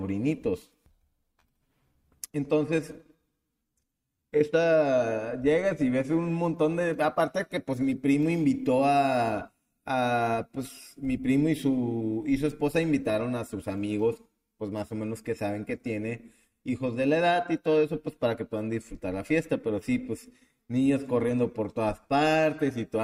sobrinitos. Entonces, esta, llegas y ves un montón de, aparte que pues mi primo invitó a, a pues mi primo y su, y su esposa invitaron a sus amigos, pues más o menos que saben que tiene hijos de la edad y todo eso, pues para que puedan disfrutar la fiesta, pero sí, pues niños corriendo por todas partes y tú